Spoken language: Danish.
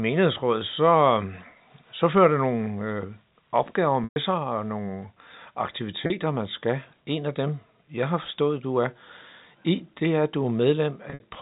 menighedsråd, så, så fører det nogle øh, opgaver med sig og nogle aktiviteter, man skal. En af dem, jeg har forstået, du er i, det er, at du er medlem af